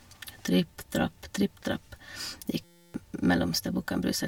Tripp trapp, tripp trapp, gikk mellomste bukken Bruse